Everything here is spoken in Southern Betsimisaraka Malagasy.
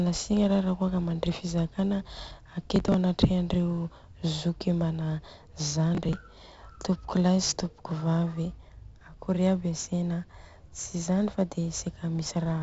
tsigny ara rakôa mandre fizakana eketo anatrehandreo zoky ambana zandry, tompoko lay sy tompoko vavy, akory aby antsena, tsy zany fa sekai misy ra